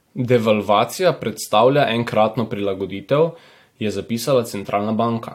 Devalvacija predstavlja enkratno prilagoditev, je zapisala centralna banka.